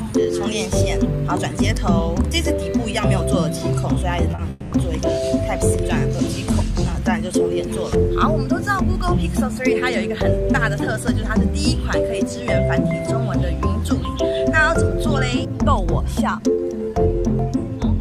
充电线，好转接头，这次底部一样没有做耳机孔，所以它也帮你做一个 Type C 转耳机孔，那当然就充电做了。好，我们都知道 Google Pixel 3它有一个很大的特色，就是它是第一款可以支援繁体中文的语音助理，那要怎么做嘞？逗我笑，